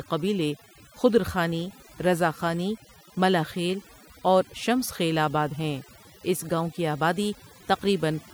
قبیلے خدرخانی، رضا خانی، ملا خیل اور شمس خیل آباد ہیں اس گاؤں کی آبادی تقريباً